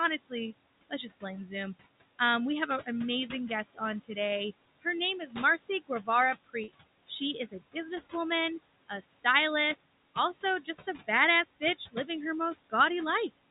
honestly, let's just blame Zoom. Um, we have an amazing guest on today. Her name is Marcy Guevara-Prete. She is a businesswoman, a stylist, also just a badass bitch living her most gaudy life.